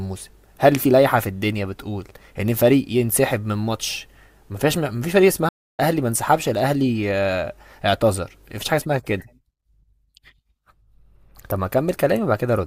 الموسم هل في لائحه في الدنيا بتقول ان فريق ينسحب من ماتش ما فيش ما فيش فريق اسمها الاهلي ما انسحبش الاهلي آه، اعتذر مفيش حاجه اسمها كده طب ما اكمل كلامي وبعد كده رد